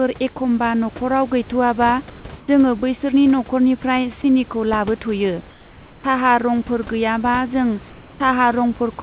एखम्बा नखराव गैथ'वाबा, जोङो बैसोरनि नखरनिफ्राय सिनिखौ लाबोथ'यो। साहा रंफोर गैयाबा जों साहा रंफोरखौ